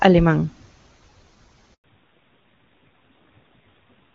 alemán.